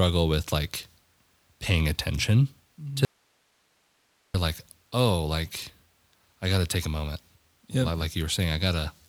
with like paying attention mm-hmm. to like oh like i gotta take a moment yep. like, like you were saying i gotta